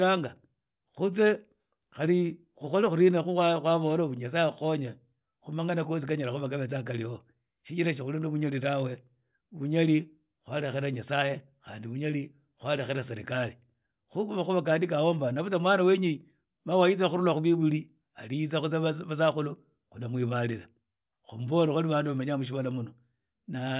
khutse khali ukhole ndina nyasaye akhukhonye khu mangana khotsi khanyala khuba khabetsa khali ho sitsira si khuli no bunyali tawe bunyali khwalekhera nyasaye khandi bunyali kwalekhera serekali khu makhuba khandi khali ho mba na butsa mwana wenya mawaidha khurhula khu biburi anaoho khulula khu basakhulu khula mwibalila khu mmbole khuli bandu bamenya mushibala muno n